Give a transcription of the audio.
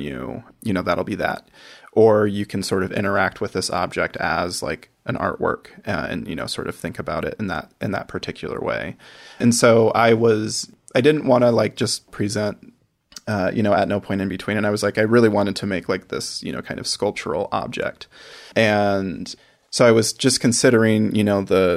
you you know that'll be that. Or you can sort of interact with this object as like an artwork uh, and you know sort of think about it in that in that particular way. And so I was I didn't want to like just present uh, you know, at no point in between. And I was like, I really wanted to make like this, you know, kind of sculptural object. And so I was just considering, you know, the